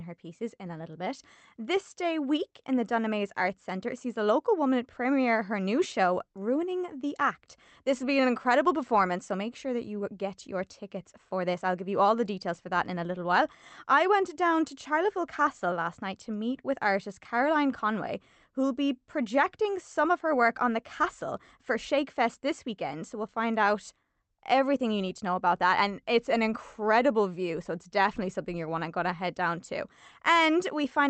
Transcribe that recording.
her pieces in a little bit. This day week in the Dunamaise Arts Centre sees a local woman premiere her new show, Ruining the Act. This will be an incredible performance, so make sure that you get your tickets for this. I'll give you all the details for that in a little while. I went down to Charleville Castle last night to meet with artist Caroline Conway who'll be projecting some of her work on the castle for Shakefest this weekend. So we'll find out everything you need to know about that. And it's an incredible view, so it's definitely something you're to gonna head down to. And we find